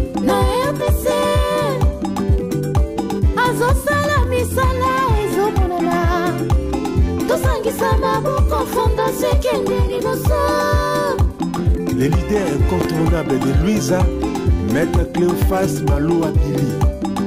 les leaders incontournables de Louisa, Maître Cléophas Maloua Billy.